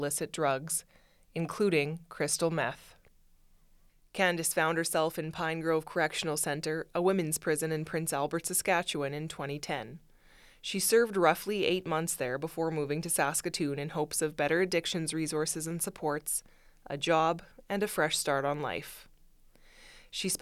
illicit drugs, including crystal meth. Kandice found herself in Pine Grove Correctional Center, a women's prison in Prince Albert, Saskatchewan, in 2010. She served roughly eight months there before moving to Saskatoon in hopes of better addictions resources and supports, a job, and a fresh start on life. She